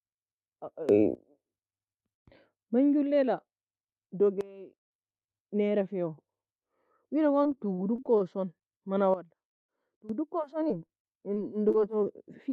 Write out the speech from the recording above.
man jullela dogea nerafio, wida gon tuge dukoson, man awala, tug dukosoni, in doge tu